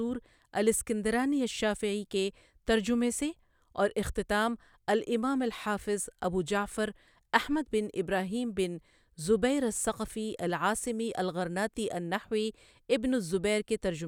الاسکندرانی الشافعی کے ترجمہ سے اور اختتام الامام الحافظ ابوجعفر احمد بن ابراہیم بن زبیر الثقفی العاصمی الغرناطی النحوی ابن الزبیر کے ترجمہ